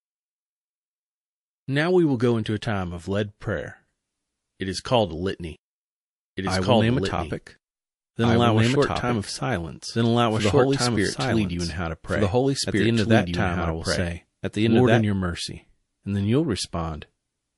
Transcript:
Now we will go into a time of led prayer. It is called a litany. I will name a topic, then allow a short time of silence for the Holy Spirit to lead you in how to pray. At the end of that time, I will say, Lord, in your mercy. And then you'll respond,